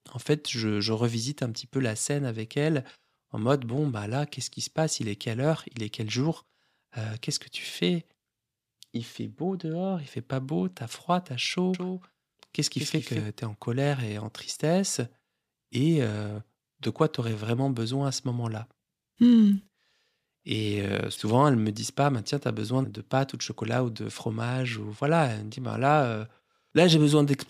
en fait, je, revisite un petit peu la scène avec elle en mode bon, bah là, qu'est-ce qui se passe Il est quelle heure Il est quel jour euh, Qu'est-ce que tu fais Il fait beau dehors Il fait pas beau T'as froid T'as chaud Qu'est-ce qui fait que t'es en colère et en tristesse Et euh, de quoi t'aurais vraiment besoin à ce moment-là hmm. Et euh, souvent, elles me disent pas, bah, tiens, t'as besoin de pâte ou de chocolat ou de fromage ou voilà. Elles me disent, bah, là, euh, là, j'ai besoin d'exploser